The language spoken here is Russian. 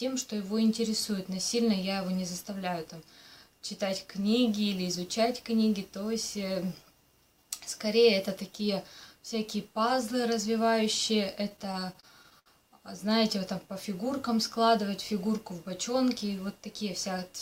тем, что его интересует. Насильно я его не заставляю там читать книги или изучать книги, то есть э, скорее это такие всякие пазлы развивающие, это знаете, вот там по фигуркам складывать, фигурку в бочонке, вот такие вся,